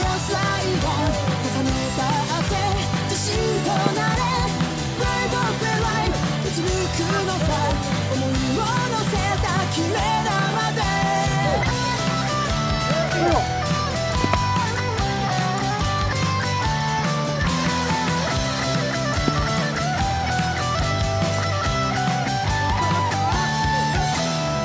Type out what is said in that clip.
のさ思いを乗せた決め玉で